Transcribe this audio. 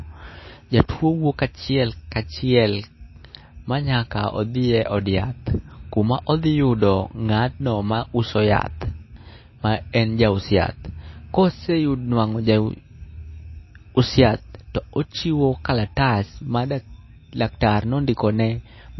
jatuo wuok achiel kachiel manyaka odhi e od yath. Kuma odhi yudo ng'atno ma uso yath, ma en jaus yath. Kose nwang'o jaus yath, to ochiwo kalatas ma dak, laktar nondikone